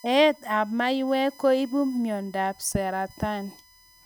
Eeet ap maiywek kuipu mnyondo ap saratani